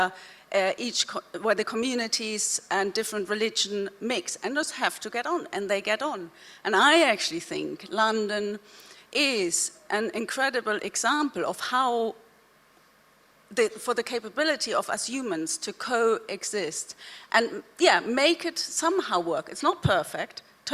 uh, each where the communities and different religion mix and just have to get on and they get on and i actually think london is an incredible example of how the, for the capability of us humans to coexist and yeah make it somehow work it's not perfect